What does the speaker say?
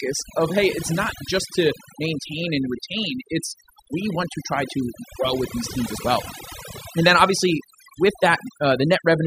of, hey, it's not just to maintain and retain, it's we want to try to grow with these teams as well. And then obviously with that, uh, the net revenue